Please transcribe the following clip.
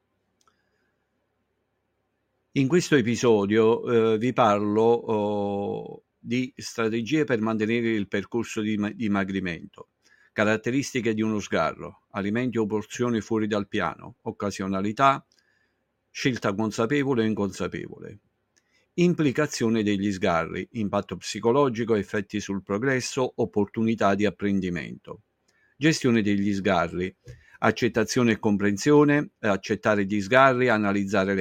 In questo episodio eh, vi parlo oh, di strategie per mantenere il percorso di, di dimagrimento, caratteristiche di uno sgarro, alimenti o porzioni fuori dal piano, occasionalità, scelta consapevole o inconsapevole, implicazione degli sgarri, impatto psicologico, effetti sul progresso, opportunità di apprendimento, gestione degli sgarri, accettazione e comprensione, accettare gli sgarri, analizzare le